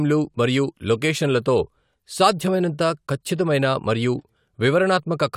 మరియు లొకేషన్లతో సాధ్యమైనంత ఖచ్చితమైన మరియు వివరణాత్మక